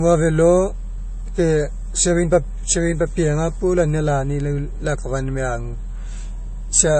gua felo ke sharing papiega puo anina lani lakafania aunimai ague isa